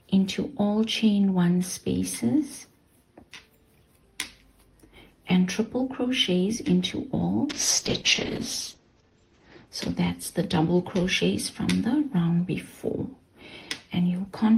into all chain one spaces and triple crochets into all stitches so that's the double crochets from the round before and you'll